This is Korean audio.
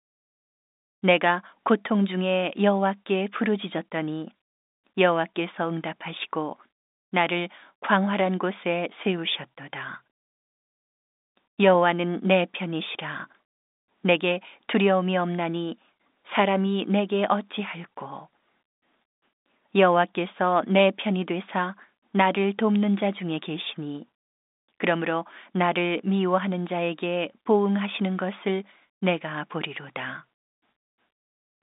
내가 고통 중에 여호와께 부르짖었더니 여호와께서 응답하시고 나를 광활한 곳에 세우셨도다. 여호와는 내 편이시라. 내게 두려움이 없나니 사람이 내게 어찌할꼬. 여호와께서 내 편이 되사 나를 돕는 자 중에 계시니 그러므로 나를 미워하는 자에게 보응하시는 것을 내가 보리로다.